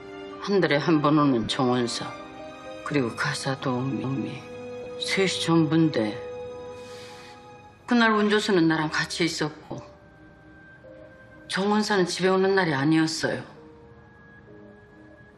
한 달에 한 번 오는 정원사 그리고 가사 도우미 셋이 전부인데 그날 운조수는 나랑 같이 있었고 정원사는 집에 오는 날이 아니었어요.